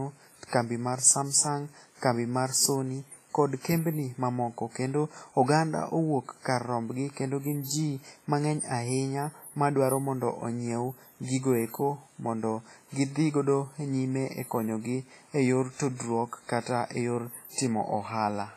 kambi mar samsung, kambi mar sony kod kembni mamoko. Kendo oganda owuok kar rombgi kendo gin ji mang'eny ahinya madwaro mondo onyiew gigoeko mondo gidhigodo nyime e konyogi e yor tudruok kata e yor timo ohala.